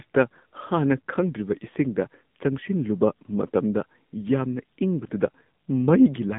ꯍꯥꯟꯅ ꯈꯪꯗ꯭ꯔꯤꯕ ꯏꯁꯤꯡꯗ ꯆꯪꯁꯤꯜꯂꯨꯕ ꯃꯇꯝꯗ ꯌꯥꯝꯅ ꯏꯪꯕꯗꯨꯗ ꯃꯩꯒꯤ